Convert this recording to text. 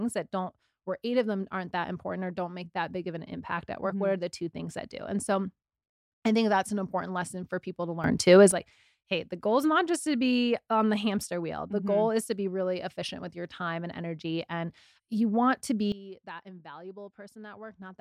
that don't where eight of them aren't that important or don't make that big of an impact at work, mm-hmm. what are the two things that do? And so I think that's an important lesson for people to learn too is like, hey, the goal is not just to be on the hamster wheel. The mm-hmm. goal is to be really efficient with your time and energy. And you want to be that invaluable person at work, not